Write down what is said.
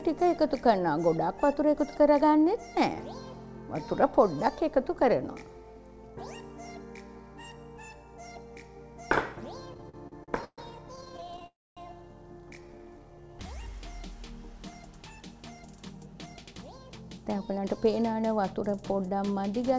ටික එකතු කරනවා ගොඩක් වතුර එකතු කරගන්නෙත් නෑ වතුර පොඩ්ඩක් එකතු කරනවා දැකලට පේනාන වතුර පොඩ්ඩම් මදි